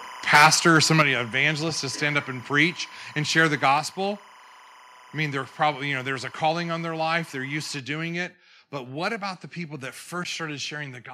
pastor or somebody, an evangelist, to stand up and preach and share the gospel. I mean, they're probably, you know, there's a calling on their life, they're used to doing it. But what about the people that first started sharing the